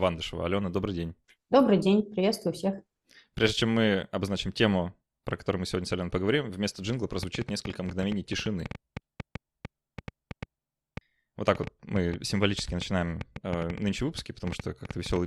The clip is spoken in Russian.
Вандышева. Алена, добрый день. Добрый день, приветствую всех. Прежде чем мы обозначим тему, про которую мы сегодня с Аленой поговорим, вместо джингла прозвучит несколько мгновений тишины. Вот так вот мы символически начинаем э, нынче выпуски, потому что как-то веселые